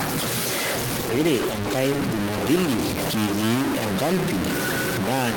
Ore enkai Jumapili kitii enkambi naa